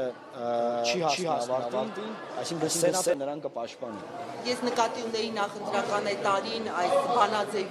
չի հասնի ավարտին, այսինքն սենատը նրան կպաշտպանի։ Ես նկատի ունեի նախընտրական այդ տարին այս բանաձևի